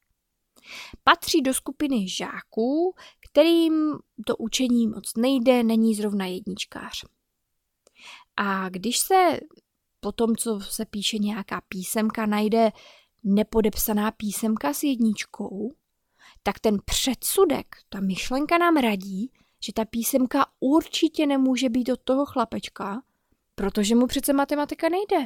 Patří do skupiny žáků, kterým to učení moc nejde, není zrovna jedničkář. A když se po tom, co se píše nějaká písemka, najde nepodepsaná písemka s jedničkou, tak ten předsudek, ta myšlenka nám radí, že ta písemka určitě nemůže být od toho chlapečka, protože mu přece matematika nejde.